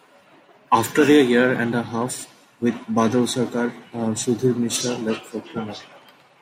After a year and a half with Badal Sircar, Sudhir Mishra left for Pune.